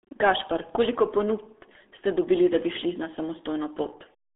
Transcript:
Gašper, koliko ponudb ste dobili, da bi šli na samostojno pot?